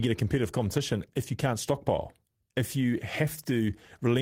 get a competitive competition if you can't stockpile if you have to